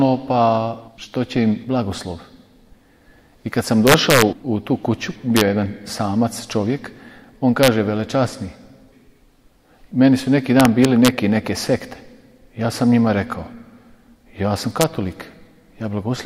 ono, pa što će im blagoslov? I kad sam došao u tu kuću, bio jedan samac čovjek, on kaže velečasni. Meni su neki dan bili neki neke sekte. Ja sam njima rekao, ja sam katolik, ja blagoslavljam